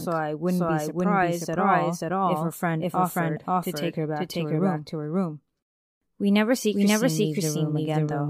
so I wouldn't be surprised at all if her friend offered to take her back to her room. We never see Christine leave the room